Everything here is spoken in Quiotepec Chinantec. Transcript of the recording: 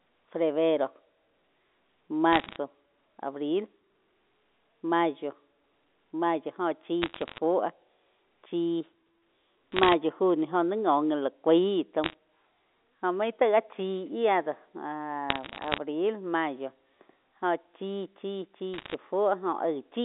febrero, marzo, abril, mayo, mayo óh chi cha fúo chí mayo, junio óh ni ngo já la cúai taum jóh main taig áh chí yía do abril, mayo, chí, chí, chí cha fuo go aig chi